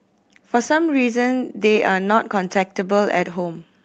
for some reason they are not contactable at home